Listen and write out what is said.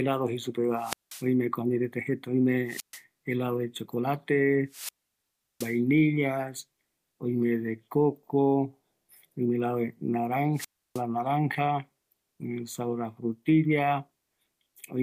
helado jei supe va oïme ko Camiri jeta oime, helado de chocolate, vainilla, oime de coco, oime helado de naranja a naranja, sabor a frutilla,